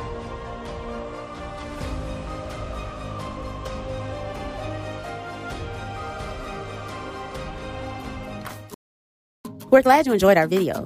We're glad you enjoyed our video.